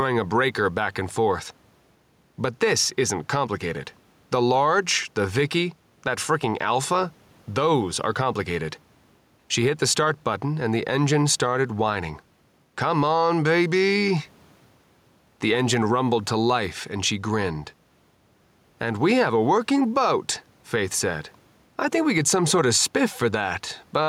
throwing a breaker back and forth. But this isn't complicated. The large, the Vicky, that freaking Alpha, those are complicated. She hit the start button and the engine started whining. Come on, baby! The engine rumbled to life and she grinned. And we have a working boat, Faith said. I think we get some sort of spiff for that, but